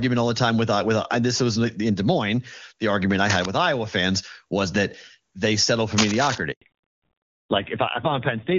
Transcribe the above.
argument all the time with, uh, with uh, this was in Des Moines. The argument I had with Iowa fans was that they settle for mediocrity. Like if, I, if I'm a Penn State